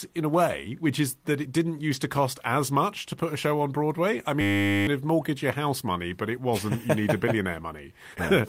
in a way, which is that it didn't used to cost as much to put a show on Broadway. I mean, of mortgage your house money, but it wasn't you need a billionaire money.